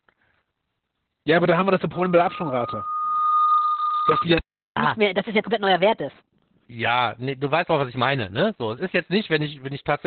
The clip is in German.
Ja, aber da haben wir das Problem bei der Abschwungrate. Dass sie ja. ja nicht mehr, dass es ja ein komplett neuer Wert ist. Ja, nee, du weißt mal, was ich meine, ne? So, es ist jetzt nicht, wenn ich, wenn ich